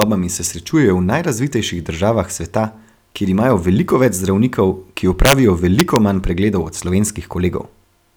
dobami se srečujejo v najrazvitejših državah sveta, kjer imajo veliko več zdravnikov, ki opravijo veliko manj pregledov od slovenskih kolegov.